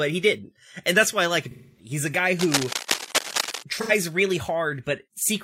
but he didn't. And that's what I like He's a guy who tries really hard, but secretly